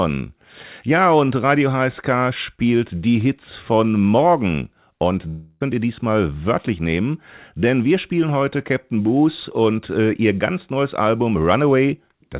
Ja, und Radio HSK spielt die Hits von morgen. Und könnt ihr diesmal wörtlich nehmen, denn wir spielen heute Captain Boos und äh, ihr ganz neues Album Runaway das